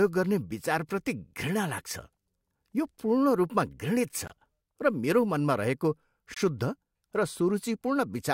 गर्ने विचारप्रति घृणा लाग्छ। यो पूर्ण रूपमा घृणित छ र मेरो मनमा रहेको शुद्ध र सुरुचिपूर्ण